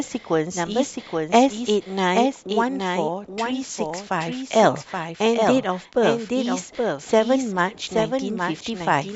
Number Sequence is S eight nine one four three six five L and date of birth is seven March nineteen